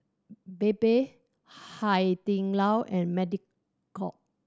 Bebe Hai Di Lao and Mediacorp